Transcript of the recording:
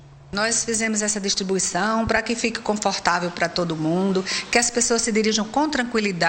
Nós fizemos essa distribuição para que fique confortável para todo mundo, que as pessoas se dirijam com tranquilidade